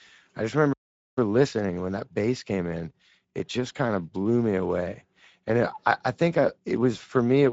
I just remember listening, when that bass came in, it just kind of blew me away. And it, I, I, think I, it was for me, it